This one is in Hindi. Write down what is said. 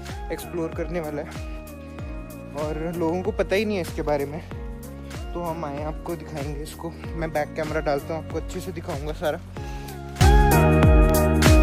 एक्सप्लोर करने वाला है और लोगों को पता ही नहीं है इसके बारे में तो हम आए आपको दिखाएंगे इसको मैं बैक कैमरा डालता हूँ आपको अच्छे से दिखाऊंगा सारा